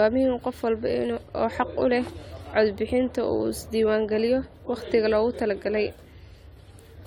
wa muhim qof walba oo xaq uleh cod bixinta uu isdiwan giliyo waqtiga loga tala galay,